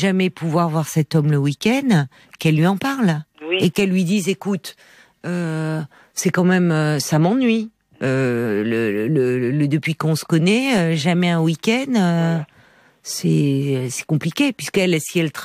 jamais pouvoir voir cet homme le week-end, qu'elle lui en parle et qu'elle lui dise écoute, euh, c'est quand même euh, ça m'ennuie. le, depuis qu'on se connaît, jamais un week-end. C'est compliqué, puisqu'elle, si elle